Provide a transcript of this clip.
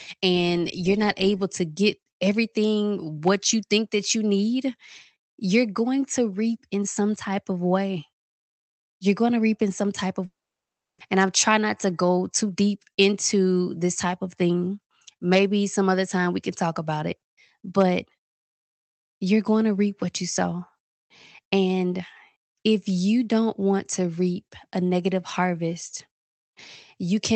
and you're not able to get everything what you think that you need you're going to reap in some type of way you're going to reap in some type of and i am trying not to go too deep into this type of thing maybe some other time we can talk about it but you're going to reap what you sow and if you don't want to reap a negative harvest, you